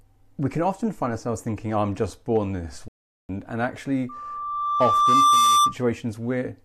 we can often find ourselves thinking, oh, I'm just born this And, and actually, often for many situations, we're